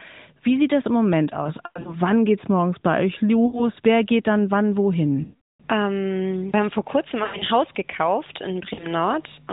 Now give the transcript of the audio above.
wie sieht das im Moment aus? Also wann geht es morgens bei euch los? Wer geht dann wann wohin? Ähm, wir haben vor kurzem ein Haus gekauft in Bremen Nord